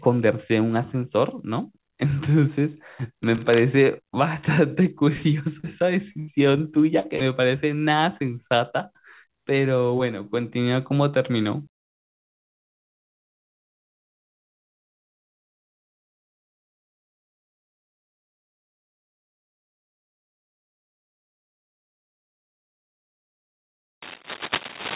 esconderse en un ascensor, ¿no? Entonces, me parece bastante curioso esa decisión tuya, que me parece nada sensata, pero bueno, continúa como terminó.